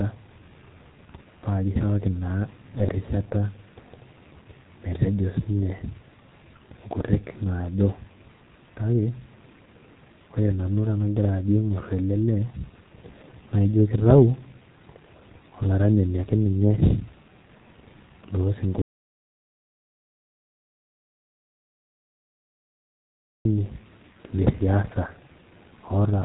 paa kishooki naa erishata metejo siininye nkutuk naajo kake ore nanu tenagira ajo aingor ele lee naijo kitau olaranyani ake ninye loosinkolioitin oltungani lesiaisa oota